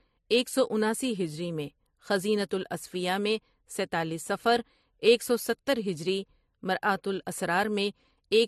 ایک سو اناسی ہجری میں خزینۃ الاصفیاء میں ستالیس صفر ایک سو ستہر ہجری مرأۃ الاسرار میں ایک